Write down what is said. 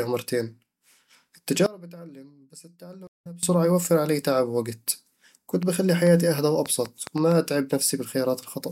مرتين التجارب تعلم، بس التعلم منها بسرعه يوفر علي تعب ووقت كنت بخلي حياتي أهدى وأبسط، وما أتعب نفسّي بالخيارات الخطأ